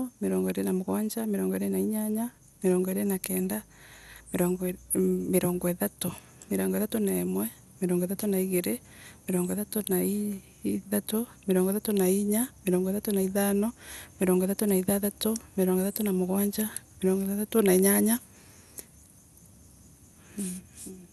jiri na mugwanja, mirongo jiri na ithano, mirongo jiri na ithatu, mirongo jiri na mugwanja, mirongo jiri na inyanya, mirongo jiri na kenda, mirongo ithatu. mirongo ithatu na imwe, mirongo ithatu na na igiri, mirongo ithatu na ithatu, mirongo ithatuna mugwanja, mirongo ithatu na kenda,